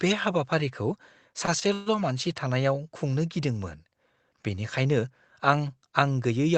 बे हाबाफारिखौ सासेल' मानसि थानायाव खुंनो गिदोंमोन बेनिखायनो आं आं गैयैयाव